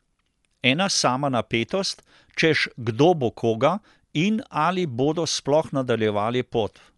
Ena sama napetost, češ kdo bo koga in ali bodo sploh nadaljevali pot.